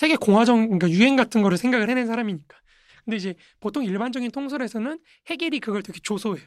세계 공화정 그러니까 유엔 같은 거를 생각을 해낸 사람이니까. 근데 이제 보통 일반적인 통설에서는 해겔이 그걸 되게 조소해요.